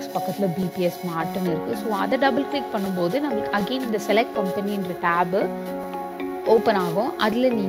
பக்கத்தில் பிபிஎஸ் மார்ட்னு இருக்குது ஸோ அதை டபுள் கிளிக் பண்ணும்போது நம்மளுக்கு அகெயின் இந்த செலக்ட் கம்பெனின்ற டேபு ஓப்பன் ஆகும் அதில்